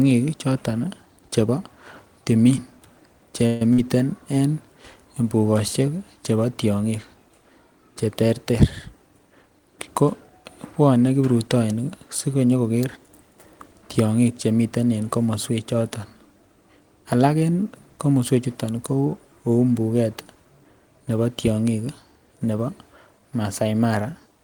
chebo timin chemiten en imbukoshek chebo tyongik cheterter ko bwone kiprutoinik sinyo koker tyongik chemiten en komoswek choto. Alak en komoswek chuton ko kou mbuket nebo tyong6 nebo Masai Mara